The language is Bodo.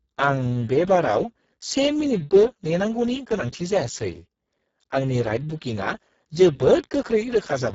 आं बे बाराव से मिनिटबो नेनांगौनि गोनांथि जायासै। आंनि राइड बुकिंआ जोबोद गोख्रै रोखा